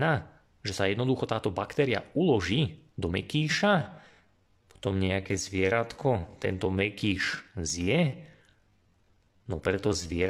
že sa jednoducho táto baktéria uloží do mekíša, potom nejaké zvieratko tento mekýš zje, no preto zvieratko,